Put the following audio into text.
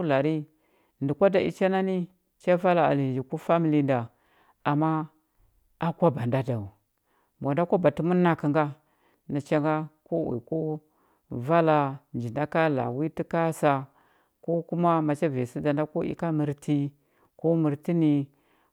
lari ndə kwa da i cha nani cha vala alenya ji u faməli da ama a kwaba nda da wa mbwa nda kwaba tə mənakə ga nacha nga ko uya ko vala nji nda ka la a wi tə kasa ko kuma macha vanya sə da ko i ka mərti ko mərtə ni